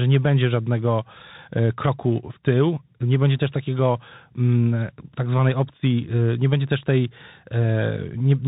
że nie będzie żadnego e, kroku w tył. Nie będzie też takiego mm, tak zwanej opcji, nie będzie też tej, nie, nie